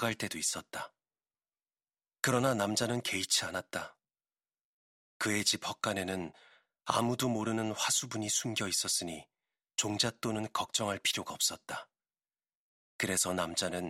때도 있었다. 그러나 남자는 개의치 않았다. 그의 집 헛간에는 아무도 모르는 화수분이 숨겨 있었으니 종잣돈은 걱정할 필요가 없었다. 그래서 남자는